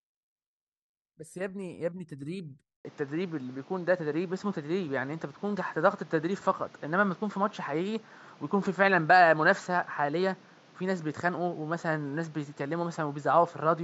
بس يا ابني يا ابني تدريب التدريب اللي بيكون ده تدريب اسمه تدريب يعني انت بتكون تحت ضغط التدريب فقط انما لما تكون في ماتش حقيقي ويكون في فعلا بقى منافسة حالية وفي ناس بيتخانقوا ومثلا ناس بيتكلموا مثلا وبيزعقوا في الراديو